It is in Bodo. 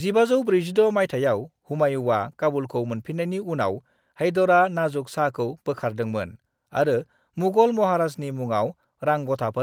1546 माइथायाव, हुमायुया काबुलखौ मोनफिन्नायनि उनाव, हैदरा नाज़ुक शाहखौ बोखारदोंमोन आरो मुगल महाराजानि मुङाव रांग'थाफोर